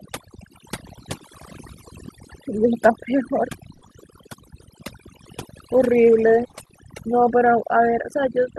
ellos están peor, horrible. No, pero a ver, o sea, yo